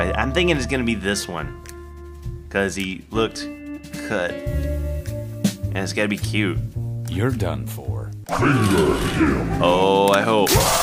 I, am thinking it's gonna be this one. Cause he looked cut. And it's gotta be cute. You're done for. Oh, I hope.